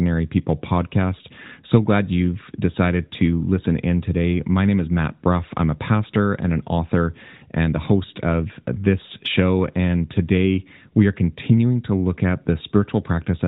People podcast. So glad you've decided to listen in today. My name is Matt Bruff. I'm a pastor and an author and the host of this show. And today we are continuing to look at the spiritual practice